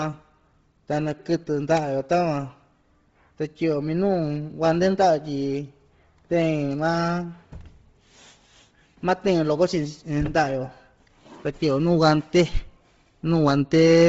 ta nakɨtɨ ndaꞌa‑yo takuan ta tyiꞌi‑yo minuu guante ndaꞌa‑yo tyi teen maa matɨɨn loko‑chi ch ndaꞌa‑yo ta tyiꞌi‑yo nuu guante nuu guante